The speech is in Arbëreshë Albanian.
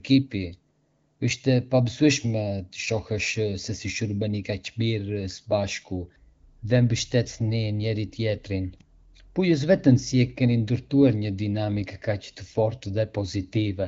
ekipi... është e pabesueshme të shohësh se si shurbeni kaq mirë së bashku dhe mbështesni njëri-tjetrin. Pyes veten si e keni ndërtuar një dinamikë kaq të fortë dhe pozitive.